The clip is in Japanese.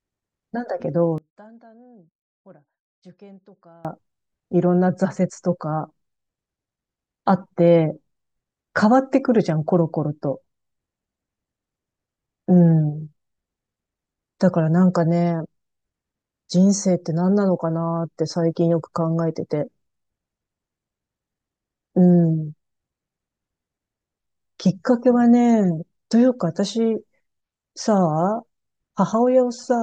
なんだけど、だんだん、ほら、受験とか、いろんな挫折とかあって、変わってくるじゃん、コロコロと。うん。だからなんかね、人生って何なのかなって最近よく考えてて。うん。きっかけはね、というか私、さ、母親をさ、